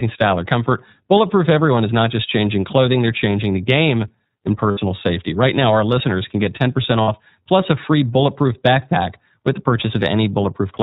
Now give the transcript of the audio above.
style or comfort. Bulletproof Everyone is not just changing clothing, they're changing the game in personal safety. Right now, our listeners can get 10% off plus a free bulletproof backpack with the purchase of any bulletproof